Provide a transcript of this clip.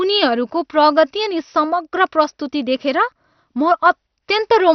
उनीहरूको प्रगति अनि समग्र प्रस्तुति देखेर म अत्यन्त